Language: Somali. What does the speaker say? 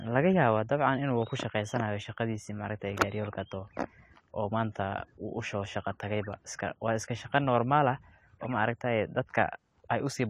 laga yabah dabcan inu ku shaqsanayoh shaqadisa markata gariyolkas taho, oo manta u uso shaqaka baa waa iska shaqo nomar ah, markata dadka ay usi